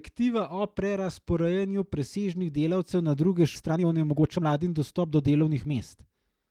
Direktiva o prerazporejanju presežnih delavcev na druge strani onemogoča mladim dostop do delovnih mest.